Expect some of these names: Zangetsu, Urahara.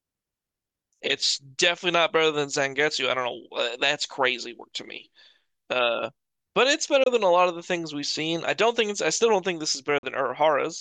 It's definitely not better than Zangetsu. I don't know. uh, That's crazy work to me. Uh, but it's better than a lot of the things we've seen. I don't think it's, I still don't think this is better than Urahara's.